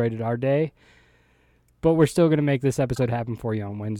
our day, but we're still gonna make this episode happen for you on